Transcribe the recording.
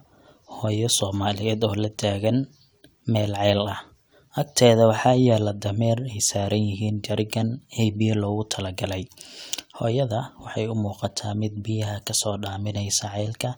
hooyo Soomaaliyeed oo la taagan meel ceel ah. Agteeda waxa yaalla dameer ay saaran yihiin jerrycan ee biyo loogu tala galay. Hooyada waxay u muuqataa mid biyaha kasoo dhaaminaysa ceelka